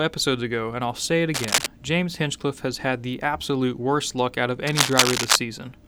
episodes ago, and I'll say it again. James Hinchcliffe has had the absolute worst luck out of any driver this season.